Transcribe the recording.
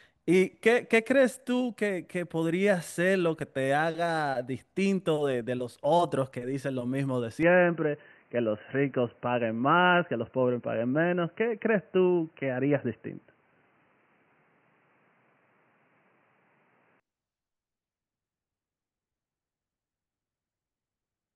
¿Y qué, qué crees tú que, que podría ser lo que te haga distinto de, de los otros que dicen lo mismo de siempre, que los ricos paguen más, que los pobres paguen menos? ¿Qué crees tú que harías distinto?